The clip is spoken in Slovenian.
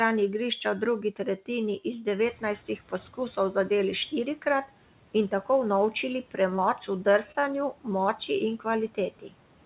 strani igrišča v drugi tretjini iz devetnajstih poskusov zadeli štirikrat in tako unovčili premoč v drsanju, moči in kvaliteti.